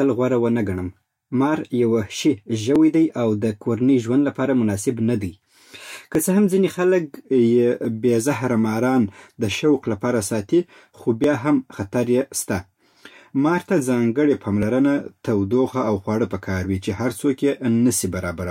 غوره ونه ګڼم. مار يو وحشي ژوی دی او د کورني ژوند لپاره مناسب نه دی. که څه هم ځينې خلک بې‌زهره ماران د شوق لپاره ساتي، خو بيا هم خطر يې سته. مار ته ځانګړې پاملرنه، تودوخه او خواړه پکار وي چې هر څوک يې نه شي برابرولی.